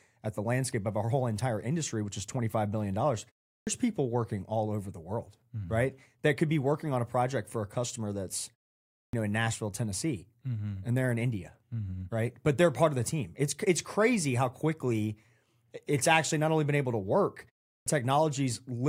at the landscape of our whole entire industry, which is $25 billion. There's people working all over the world, mm-hmm. right? That could be working on a project for a customer that's, know, in Nashville, Tennessee, mm-hmm. and they're in India, mm-hmm. right? But they're part of the team. It's, it's crazy how quickly it's actually not only been able to work, but technology's